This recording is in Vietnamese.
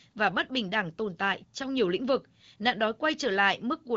và bất bình đẳng tồn tại trong nhiều lĩnh vực. Nạn đói quay trở lại mức của